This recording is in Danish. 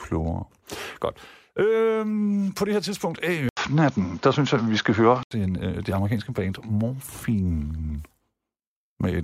Klogere. Godt. Øhm, på det her tidspunkt, AF-natten, der synes jeg, at vi skal høre den, øh, det amerikanske band Morphine med et